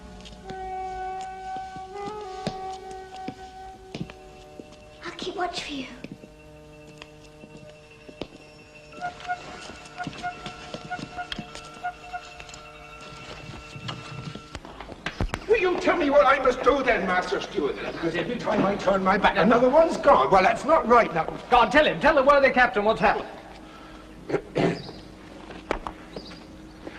Will you tell me what I must do then, Master Steward? Because every time I turn my back, another one's gone. Well, that's not right now. Go on, tell him. Tell the worthy captain what's happened.